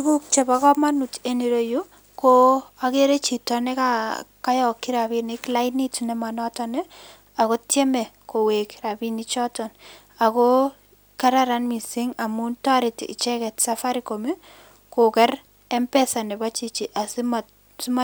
Tuguk chebo kmanut en yuro yuu, ko ageere chito nekayokchi rapinik lainit nema notok ako tiemei kowek rapinik choto ako kararan mising amun toretin icheket Safaricom koker Mpesa nebo chichi asima